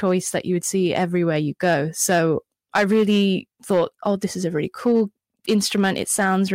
choice that you would see everywhere you go. So I really thought, oh, this is a really cool instrument. It sounds